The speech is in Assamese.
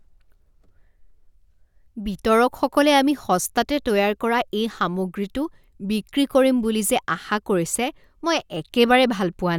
বিতৰকসকলে আমি সস্তাতে তৈয়াৰ কৰা এই সামগ্ৰীটো বিক্ৰী কৰিম বুলি যে আশা কৰিছে মই একেবাৰে ভাল পোৱা